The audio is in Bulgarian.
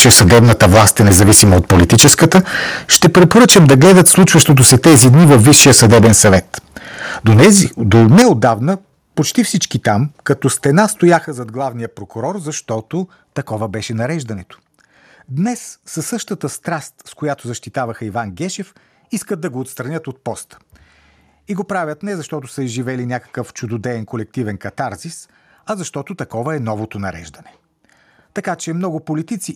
че съдебната власт е независима от политическата, ще препоръчам да гледат случващото се тези дни във Висшия съдебен съвет. До, нези, до неодавна почти всички там, като стена, стояха зад главния прокурор, защото такова беше нареждането. Днес, със същата страст, с която защитаваха Иван Гешев, искат да го отстранят от поста. И го правят не защото са изживели някакъв чудодеен колективен катарзис, а защото такова е новото нареждане. Така че много политици